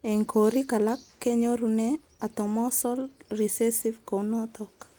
Eng koriik alaak, kenyorunee atomosal risesive kounotok.